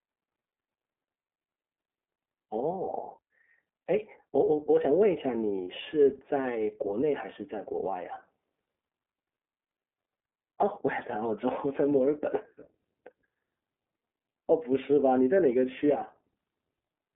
哦，哎，我我我想问一下，你是在国内还是在国外呀？哦，我也在澳洲，我在墨尔本。哦，不是吧？你在哪个区啊？